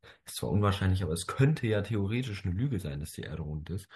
ist zwar unwahrscheinlich, aber es könnte ja theoretisch eine Lüge sein, dass die Erde rund ist,